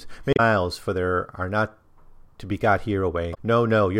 maybe miles, for there are not to be got here away. No, no, your